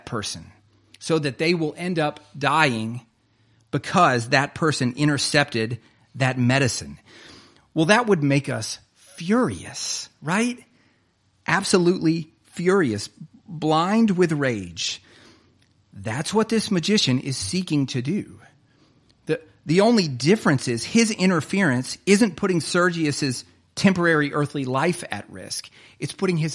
person so that they will end up dying because that person intercepted that medicine. Well, that would make us furious, right? Absolutely furious, blind with rage. That's what this magician is seeking to do. The, the only difference is his interference isn't putting Sergius's temporary earthly life at risk. It's putting his